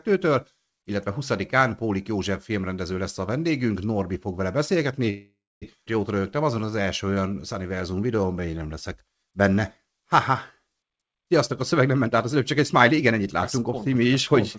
kettőtől, illetve 20-án Pólik József filmrendező lesz a vendégünk, Norbi fog vele beszélgetni, jót rögtem, azon az első olyan Sunnyverzum videón, én nem leszek benne. Haha! Sziasztok, a szöveg nem ment át az előbb, csak egy smiley, igen, ennyit látunk Opszi, mi is, hogy...